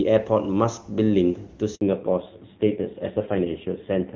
airport must be linked to Singapore's status as a financial centre